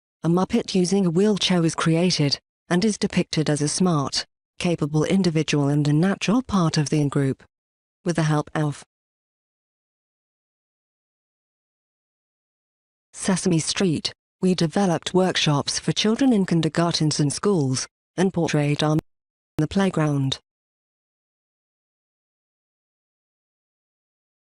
a Muppet using a wheelchair was created, and is depicted as a smart, capable individual and a natural part of the in-group. With the help of Sesame Street, we developed workshops for children in kindergartens and schools, and portrayed our the playground.